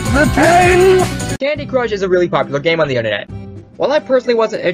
the pain Candy Crush is a really popular game on the internet. While I personally wasn't